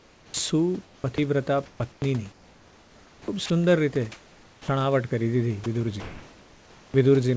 સુપતિવ્રતા પત્નીની ખૂબ સુંદર રીતે છણાવટ કરી દીધી વિદુરજીએ વિદુરજીને